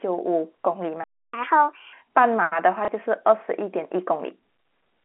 九五公里嘛，然后半马的话就是二十一点一公里。